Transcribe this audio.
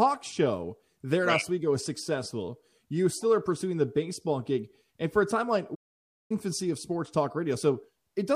talk show there right. at Oswego is successful. You still are pursuing the baseball gig, and for a timeline, infancy of sports talk radio. So it